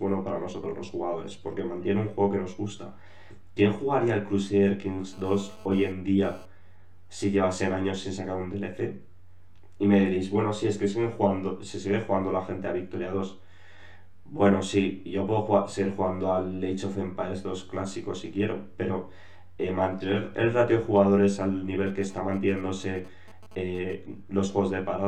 bueno para nosotros los jugadores, porque mantiene un juego que nos gusta. ¿Quién jugaría al Crusader Kings 2 hoy en día si llevasen años sin sacar un DLC? Y me diréis, bueno, sí, es que siguen jugando, se sigue jugando la gente a Victoria 2. Bueno, sí, yo puedo seguir jugando al Age of Empires 2 clásico si quiero, pero eh, mantener el ratio de jugadores al nivel que están manteniéndose eh, los juegos de